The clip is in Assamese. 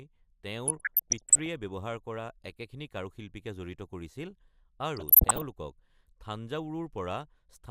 তেওঁৰ পিতৃয়ে ব্যৱহাৰ কৰা একেখিনি কাৰুশিল্পীকে জড়িত কৰিছিল আৰু তেওঁলোকক থাঞ্জাৱুৰৰ পৰা